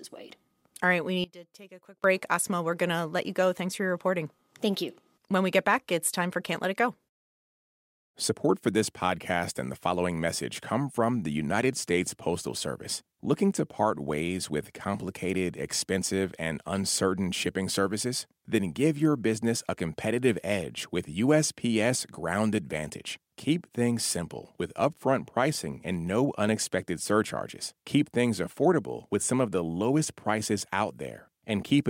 Wade. All right, we need to take a quick break. Asma, we're going to let you go. Thanks for your reporting. Thank you. When we get back, it's time for Can't Let It Go. Support for this podcast and the following message come from the United States Postal Service. Looking to part ways with complicated, expensive, and uncertain shipping services? Then give your business a competitive edge with USPS Ground Advantage. Keep things simple with upfront pricing and no unexpected surcharges. Keep things affordable with some of the lowest prices out there and keep